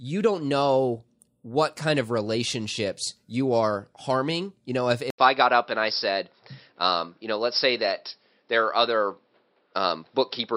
you don't know what kind of relationships you are harming. You know, if, if I got up and I said, um, you know, let's say that there are other um, bookkeepers